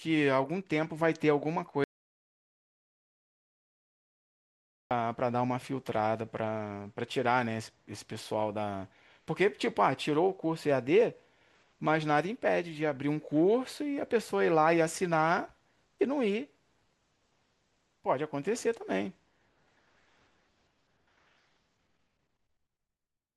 que algum tempo vai ter alguma coisa para para dar uma filtrada, para para tirar, né, esse, esse pessoal da. Porque, tipo, ah, tirou o curso e a d mas nada impede de abrir um curso e a pessoa ir lá e assinar e não ir. Pode acontecer também.